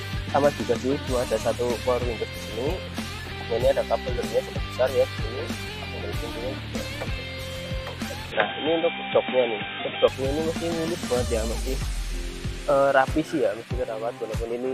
sama juga sih cuma ada satu power window di sini ini ada kabel lebihnya cukup besar ya ini kabel pintunya juga nah ini untuk joknya nih untuk joknya ini mesti mulus banget ya mesti uh, rapi sih ya mesti terawat walaupun ini